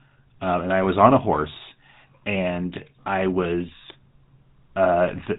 Um, and I was on a horse, and I was uh, the,